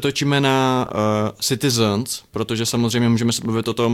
přetočíme na uh, Citizens, protože samozřejmě můžeme se bavit o tom,